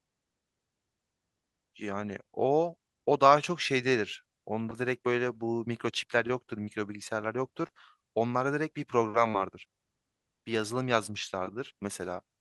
Yani o o daha çok şeydedir. Onda direkt böyle bu mikroçipler yoktur, mikro bilgisayarlar yoktur. Onlarda direkt bir program vardır. Bir yazılım yazmışlardır mesela.